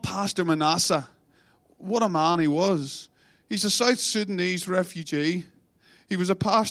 Pastor Manasseh. What a man he was. He's a South Sudanese refugee. He was a pastor